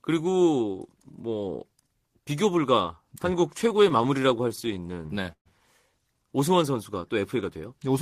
그리고 뭐 비교 불가 한국 최고의 마무리라고 할 수 있는 네. 오승환 선수가 또 FA가 돼요. 네, 오승환